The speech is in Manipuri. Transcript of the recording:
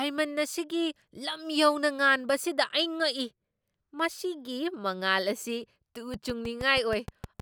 ꯗꯥꯏꯃꯟ ꯑꯁꯤꯒꯤ ꯂꯝ ꯌꯧꯅ ꯉꯥꯟꯕ ꯑꯁꯤꯗ ꯑꯩ ꯉꯛꯏ! ꯃꯁꯤꯒꯤ ꯃꯉꯥꯜ ꯑꯁꯤ ꯇꯨ ꯆꯨꯡꯅꯤꯡꯉꯥꯏ ꯑꯣꯏ,